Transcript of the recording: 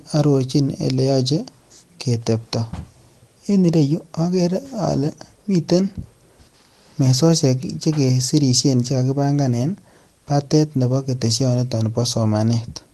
arorchin ele yoche ketebto, en ireyu ogere ole miten mezoziek chekesirsien chekakipangan en batet nebo ketesyo niton bo somanet